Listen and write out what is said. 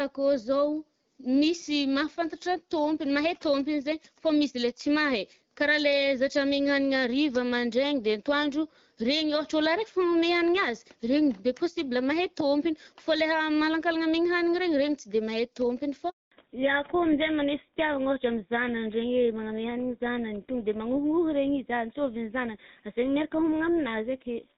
akôho zao misy mahafantatra tômpony, mahay tômpony zay. Fô misy le tsy mahay. karaha le zatra mihina hanigny ariva, mandraigny de atoandro. Regny ôhatra ôlo araiky fô manome hanigny azy, regny de possible mahay tômpiny. Fô le malankalagna amegna hanigny regny, regny tsy de mahay tômpiny fô le akôho amin'jay maneho fitiavagna ôhatra amy zanagny regny e magname hanigny zanany, tonga de manohonoho regny izy, antsôviny zanany, asaigny miaraka hômagna aminazy ake.